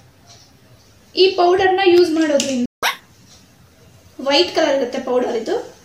ಈ ಪೌಡರ್ನ ಯೂಸ್ ಮಾಡೋದ್ರಿಂದ ವೈಟ್ ಕಲರ್ ಇರುತ್ತೆ ಪೌಡರ್ ಇದು